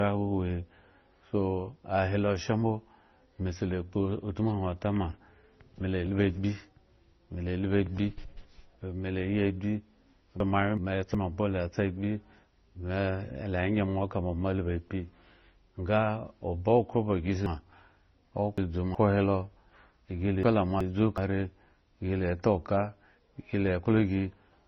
huhuhi so ahi lo sha mbo me la ekhpethra huhuhi so ahi lo sha mbo me la ibu agbi, me la ubu ahbi bume la yi agbi me tso moawyen mbo la tsa agbi me me lanye mo eka ba mo albu agbi nga ba okhro ba gi sa dzu ma, okhro helo a gila dzu kala moare gi la tauka, gila klo gi